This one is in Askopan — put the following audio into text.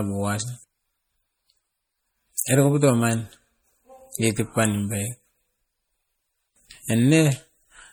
uasin, era wapita omain etip pandae. E ne,